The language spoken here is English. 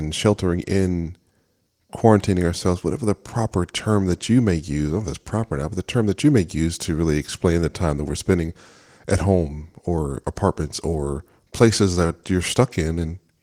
and sheltering in quarantining ourselves whatever the proper term that you may use i don't know if it's proper now but the term that you may use to really explain the time that we're spending at home or apartments or places that you're stuck in and